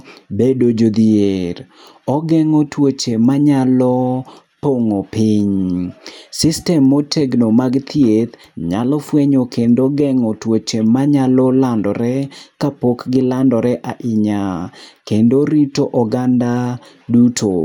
bedo jodhier. Ogeng'o tuoche manyalo pong'o piny. System motegno mag thieth nyalo fuenyo kendo geng'o tuoche manyalo landore kapok gilandore ahinya, kendo rito oganda duto.